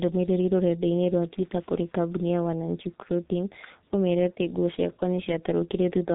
ndũmĩrĩri rũrenda-inī rũa tũita kũrĩ kambuni ya wananchi clothing ũmeere atĩ nguo ciakwa nĩciatarũkire thutha